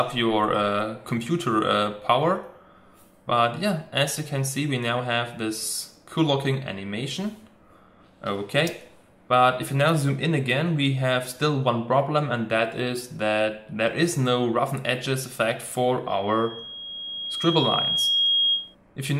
up your uh, computer uh, power. But yeah, as you can see, we now have this cool looking animation. Okay, but if you now zoom in again, we have still one problem and that is that there is no roughen edges effect for our scribble lines. If you